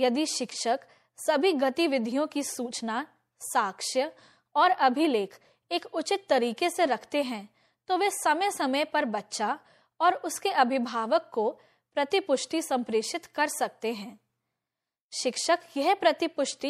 यदि शिक्षक सभी गतिविधियों की सूचना साक्ष्य और अभिलेख एक उचित तरीके से रखते हैं तो वे समय समय पर बच्चा और उसके अभिभावक को प्रतिपुष्टि संप्रेषित कर सकते हैं शिक्षक यह प्रतिपुष्टि